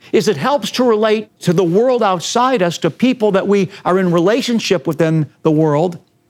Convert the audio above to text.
is it helps to relate to the world outside us, to people that we are in relationship within the world,